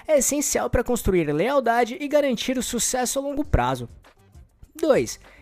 é essencial para construir lealdade e garantir o sucesso a longo prazo. 2.